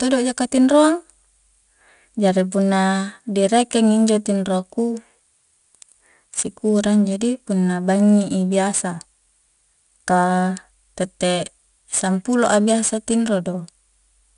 todo ja katinroang jari punna direkeng injo tinro ku sikura injo dih punna bangngi i biasa ka tette sampulo a biasa tinro do